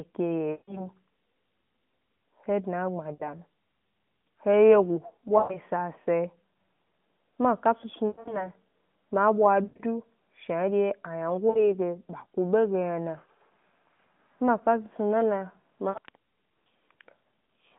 ke yi he dna e gbmada m, he wyegu bwa sasa ma ka snusnu nana ma bwa byi du shnadye aynango ge ba ku be ge yna na. ma ka snusnu nnanan,